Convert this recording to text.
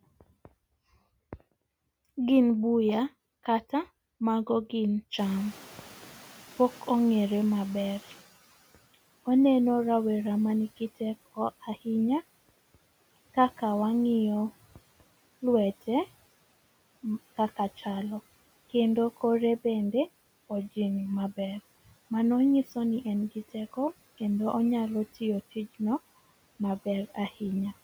gin buya kata mago gin cham. Pok ong'ere maber. oneno rawera manigi teko ahinya kaka wang'iyo lwete kaka chalo kendo kore bedo ojing' maber, mano nyiso ni en gi teko kendo onyalo tiyo tijno maber ahinya.